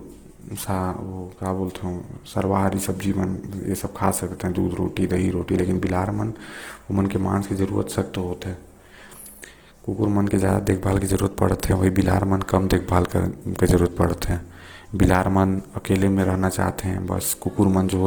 देखभाल करे के जरूरत